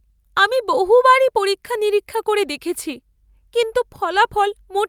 আমি বহুবারই পরীক্ষা নিরীক্ষা করে দেখেছি কিন্তু ফলাফল